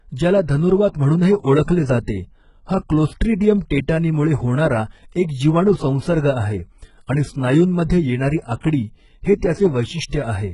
ज्याला धनुर्वात म्हणूनही ओळखले जाते, हा क्लोस्ट्रीडियम टेटानीमुळे होणारा एक जिवाणू संसर्ग आहे आणि स्नायूंमध्ये येणारी आकडी हे त्याचे वैशिष्ट्य आहे.